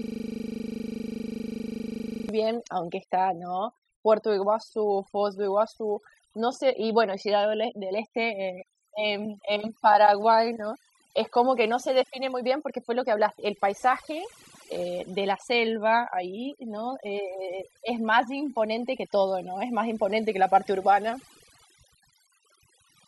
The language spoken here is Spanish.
es bien, aunque está, ¿no? Puerto Iguazú, Foz do Iguazú, no sé, y bueno, Ciudad del E- del Este eh, en, en Paraguay, ¿no? Es como que no se define muy bien porque fue lo que hablaste, el paisaje eh, de la selva ahí, ¿no? Eh, es más imponente que todo, ¿no? Es más imponente que la parte urbana.